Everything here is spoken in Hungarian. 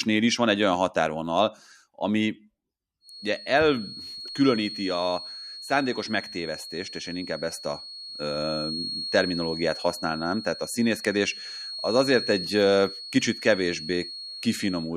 is van egy olyan határvonal, ami ugye elkülöníti a szándékos megtévesztést, és én inkább ezt a ö, terminológiát használnám, tehát a színészkedés az azért egy ö, kicsit kevésbé kifinomult